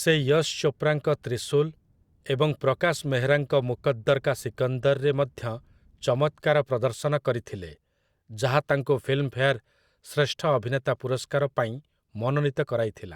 ସେ ୟଶ୍ ଚୋପ୍ରାଙ୍କ 'ତ୍ରିଶୂଲ୍' ଏବଂ ପ୍ରକାଶ୍ ମେହରାଙ୍କ 'ମୁକଦ୍ଦର୍ କା ସିକନ୍ଦର'ରେ ମଧ୍ୟ ଚମତ୍କାର ପ୍ରଦର୍ଶନ କରିଥିଲେ, ଯାହା ତାଙ୍କୁ ଫିଲ୍ମଫେୟାର୍ ଶ୍ରେଷ୍ଠ ଅଭିନେତା ପୁରସ୍କାର ପାଇଁ ମନୋନୀତ କରାଇଥିଲା ।